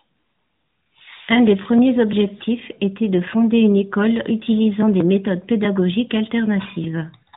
Un des premiers objectifs était de fonder une école utilisant des méthodes pédagogiques alternatives.